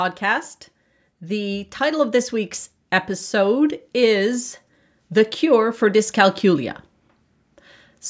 podcast. The title of this week's episode is The Cure for Dyscalculia.